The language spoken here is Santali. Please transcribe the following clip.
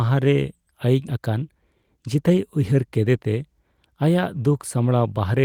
ᱢᱟᱦᱟ ᱨᱮ ᱟᱹᱭᱤᱡ ᱟᱠᱟᱱ ᱡᱤᱛᱟᱹᱭ ᱩᱭᱦᱟᱹᱨ ᱠᱮᱫᱮᱛᱮ ᱟᱭᱟᱜ ᱫᱩᱠ ᱥᱟᱢᱲᱟᱣ ᱵᱟᱦᱨᱮ